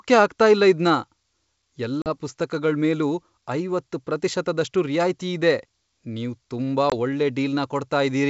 ಆಗ್ತಾ ಇಲ್ಲ ಇದ್ನ! ಎಲ್ಲಾ ಪುಸ್ತಕಗಳ್ ಮೇಲೂ ಐವತ್ತ್ ಪ್ರತಿಶತದಷ್ಟು ರಿಯಾಯ್ತಿ ಇದೆ. ನೀವ್ ತುಂಬಾ ಒಳ್ಳೆ ಡೀಲ್ನ ಕೊಡ್ತಾ ಇದೀರಿ.